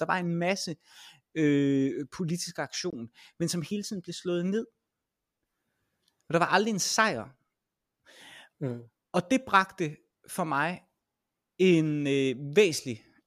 der var en masse øh, politisk aktion, men som hele tiden blev slået ned. Og der var aldrig en sejr. Mm. Og det bragte for mig en øh, væsentlig,